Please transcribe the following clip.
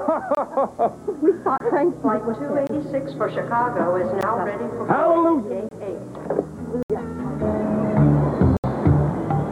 we thought Frank's flight 286 for Chicago is now ready for... Hallelujah!